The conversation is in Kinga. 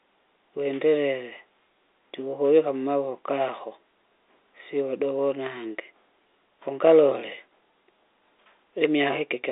wenelele, ndikukuvika mmavoko kako, siouvudovona nange. Ungalole, imiaka iki